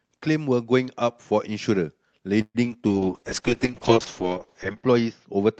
claim were going up for insurer leading to escalating costs for employers over